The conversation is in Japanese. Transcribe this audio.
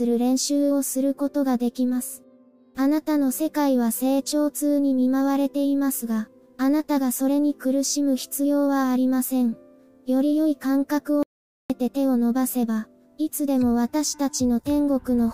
る練習をすることができます。あなたの世界は成長痛に見舞われていますが、あなたがそれに苦しむ必要はありません。より良い感覚て手を伸ばせば、いつでも私たちの天国の